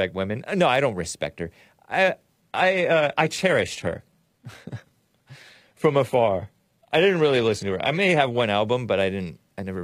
women, uh, no, I don't respect her. I I uh, I cherished her from afar. I didn't really listen to her. I may have one album, but I didn't. I never